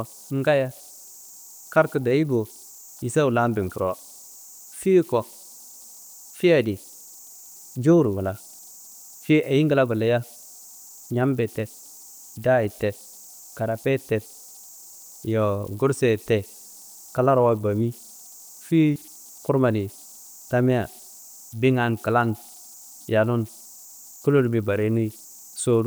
ngayo kartu dayi bo isawu lanbe koro. Fie ko, fie adi jowuro ngila, fie eyiro ngila gulliya, ñambe te, da- ye te, karafi ye te, yo gursu ye te, klarowa bami, fie kurma adi tamia bingan klan yadun kulonum ye bareni, soriro